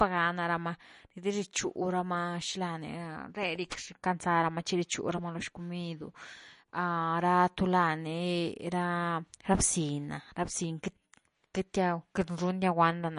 ga ná rama, diz’i richú ra’ma, xila ni ré ricky canzá rama chi richú ra’ma lo xcomid’u, rha tulá ni ra bziñ na-ra bziñ na queity-queity run dia guand na ná,